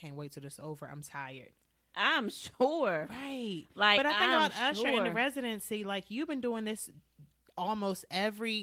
can't wait till this over. I'm tired. I'm sure. Right. Like But I think I'm about sure. Usher in the residency, like you've been doing this almost every